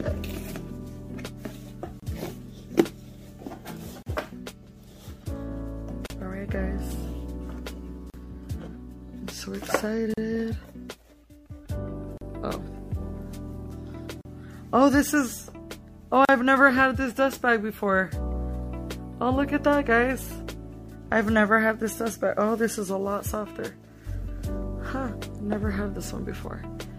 so excited. Oh. Oh, this is... Oh, I've never had this dust bag before. Oh, look at that, guys. I've never had this dust bag. Oh, this is a lot softer. Huh, never had this one before.